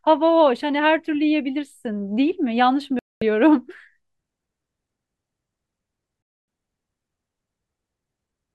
hava hoş. Hani her türlü yiyebilirsin değil mi? Yanlış mı biliyorum?